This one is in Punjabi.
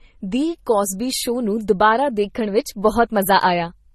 "ਦੀ ਕੋਸਬੀ ਸ਼ੋਅ" ਨੂੰ ਦੁਬਾਰਾ ਦੇਖਣ ਵਿੱਚ ਬਹੁਤ ਮਜ਼ਾ ਆਇਆ।